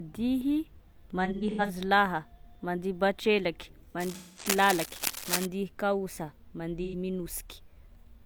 dihy: mandihy hazolaha, mandihy batrelaky, mandihy kilalaky, mandihy kaosa, mandihy minosiky.